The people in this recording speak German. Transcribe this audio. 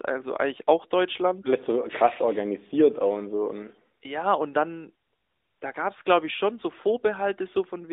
also eigentlich auch Deutschland. Alles so krass organisiert auch und so. Ja, und dann, da gab es, glaube ich, schon so Vorbehalte so von